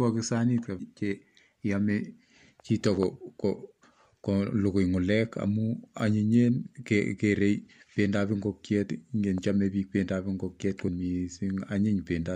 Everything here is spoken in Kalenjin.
sanit kapsa cheyome chito kolugui ngulek amun anyinyen, geerei pendoab ingiokiet , chamei biik pendob ingokiet kot mising, anyiny pendoab